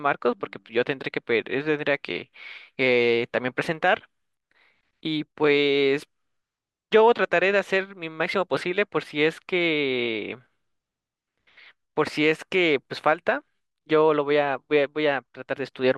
Marcos, porque yo tendré que, pe- yo tendría que eh, también presentar. Y pues yo trataré de hacer mi máximo posible por si es que por si es que pues falta. Yo lo voy a, voy a, voy a tratar de estudiar